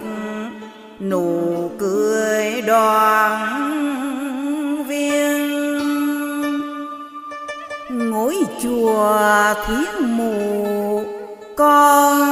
nụ cười đoàn viên ngôi chùa thiến mù còn